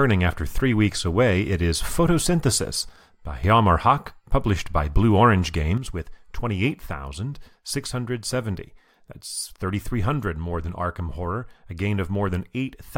returning after three weeks away, it is Photosynthesis by Hjalmar published by Blue Orange Games with 28,670. That's 3,300 more than Arkham Horror, a gain of more than